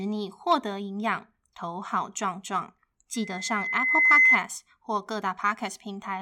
你获得营养，头好壮壮。记得上 Apple Podcast 或各大 Podcast 平台